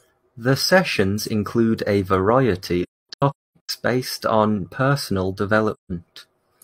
The sessions include a variety of topics based on personal development.